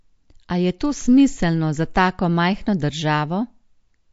A je to smiselno za tako majhno državo?